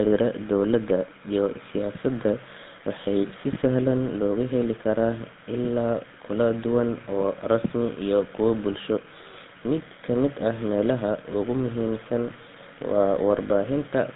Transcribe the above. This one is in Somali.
xiriira dowladda iyo siyaasadda waxaa si sahlan looga heli karaa ilo kala duwan oo rasmi ah iyo kuwo bulsho. Mid ka mid ah meelaha ugu muhiimsan waa warbaahinta